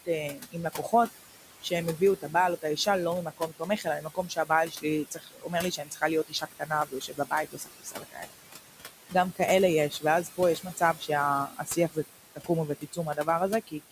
אה, עם לקוחות, שהם הביאו את הבעל או את האישה לא ממקום תומך, אלא ממקום שהבעל שלי צריך, אומר לי שאני צריכה להיות אישה קטנה ויושבת בבית ועושה כביסה וכאלה. גם כאלה יש, ואז פה יש מצב שהשיח זה תקומו ותצאו מהדבר הזה, כי,